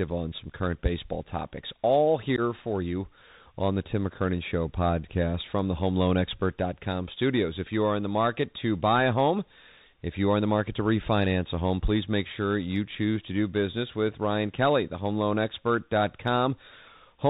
on some current baseball topics. All here for you on the Tim McKernan Show podcast from the HomeLoanExpert.com studios. If you are in the market to buy a home, if you are in the market to refinance a home, please make sure you choose to do business with Ryan Kelley, the HomeLoanExpert.com. Home